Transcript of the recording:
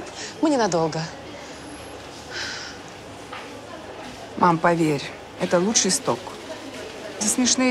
мы ненадолго. Мам, поверь, это лучший сток. За смешные